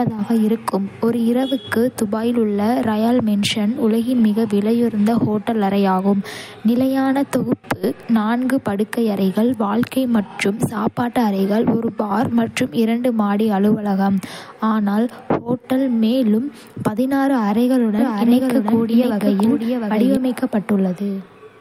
கொண்டதாக இருக்கும். ஒரு இரவுக்கு துபாயில் உள்ள ராயல் மேன்ஷன், உலகின் மிக விலையுயர்ந்த ஹோட்டல் அறை ஆகும். நிலையான தொகுப்பு, நான்கு படுக்கையறைகள், வாழ்க்கை மற்றும் சாப்பாட்டு அறைகள், ஒரு பார், மற்றும் இரண்டு மாடி அலுவலகம் - ஆனால் ஹோட்டல் மேலும் 16 அறைகளுடன் இணைக்கக்கூடிய வகையில் வடிவமைக்கப்பட்டுள்ளது.